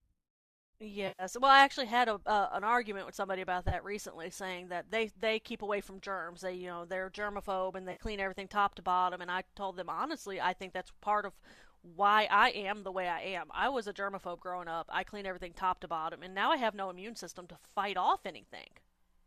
Yes. Well, I actually had a uh, an argument with somebody about that recently, saying that they they keep away from germs. They, you know, they're germaphobe and they clean everything top to bottom. And I told them honestly, I think that's part of why I am the way I am. I was a germaphobe growing up. I clean everything top to bottom, and now I have no immune system to fight off anything.